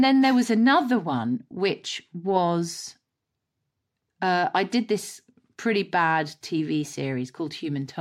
then there was another one which was uh, I did this pretty bad TV series called Human